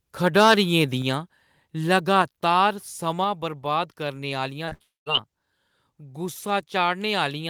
खढारियें दियां लगातार समां बर्बाद करने आह्‌लियां चालां गुस्सा चाढ़ने आह्‌लियां